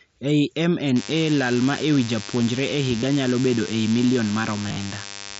Ei MNA lal ma ewii japuonjre e higa nyalo bedo ei milion mar omenda.